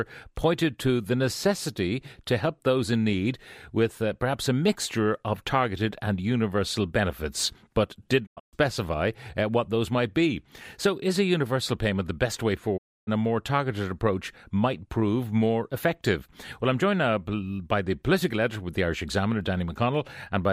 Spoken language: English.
pointed to the necessity to help those in need with uh, perhaps a mixture of targeted and universal benefits, but did not specify uh, what those might be. So, is a universal payment the best way forward when a more targeted approach might prove more effective? Well, I'm joined now by the political editor with the Irish Examiner, Danny McConnell, and by